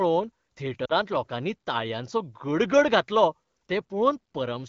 पळोवन थेटरांत लोकांनी ताळयांचो गडगड घातलो तें पळोवन परमसूख